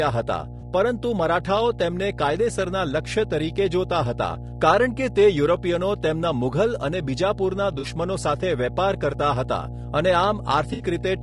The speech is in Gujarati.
હતા, પરંતુ મરાઠાઓ તેમને કાયદેસરના લક્ષ્ય તરીકે જોતા હતા કારણ કે તે યુરોપીયનો તેમના મુઘલ અને બીજાપુરના દુશ્મનો સાથે વેપાર કરતા હતા અને આમ આર્થિક રીતે